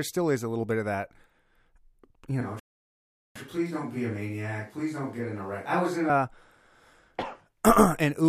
still is a little bit of that. You know, please don't be a maniac. Please don't get in a wreck. I was in a an